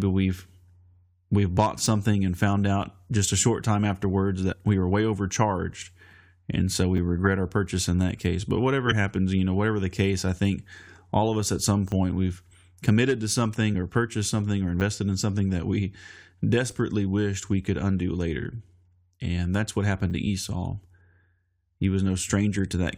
we've we've bought something and found out just a short time afterwards that we were way overcharged, and so we regret our purchase in that case. But whatever happens, you know, whatever the case, I think all of us at some point we've committed to something or purchased something or invested in something that we desperately wished we could undo later. And that's what happened to Esau. He was no stranger to that